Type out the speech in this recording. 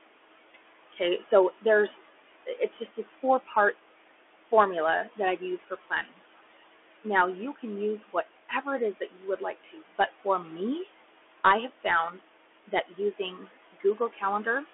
Okay, so there's it's just this four part formula that I use for planning. Now, you can use whatever it is that you would like to, but for me, I have found that using Google Calendar,